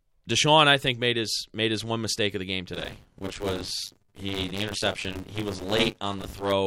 Deshaun, I think, made his made his one mistake of the game today, which was he the interception. He was late on the throw.